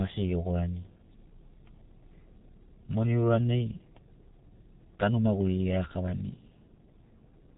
mase gegorani moni uranai tanu maguriri